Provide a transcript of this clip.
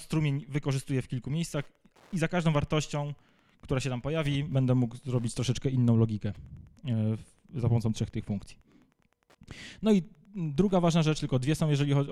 strumień wykorzystuję w kilku miejscach i za każdą wartością, która się tam pojawi, będę mógł zrobić troszeczkę inną logikę e, za pomocą trzech tych funkcji. No i druga ważna rzecz, tylko dwie są, jeżeli chodzi